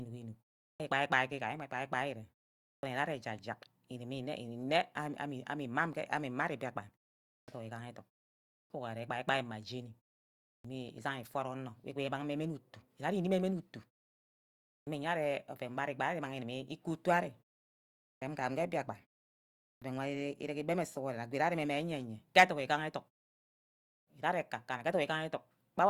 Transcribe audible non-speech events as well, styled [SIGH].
inug inug ari igbai-gbai ke gaha igbai-gbai sughuren ure ari erek-jerk [HESITATION] biakpan edug igaha edug iguhore igbai-gbai mma jeni ijagha uforo onor, igimi imang mme mme itu, ngari reme mme itu, ugubu iye ari oven wor ari dume imang iku utu enwe, irem gamin ke mbiakpan, mme oven wor ari egbem enh sughurem ago ire iye ari ge yeyen, ke edug egha edug ire ari ke ekakanna, ke edug egaha edug gbe owor